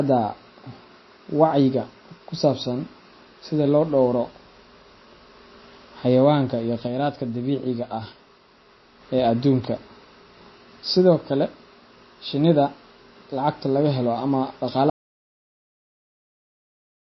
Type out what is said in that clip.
qaaddaa wacyiga ku saabsan sida loo dhowro xayawaanka iyo khayraadka dabiiciga ah ee aduunka. Sidokale shinida lacagta laga helo ama dhagalaha kumaren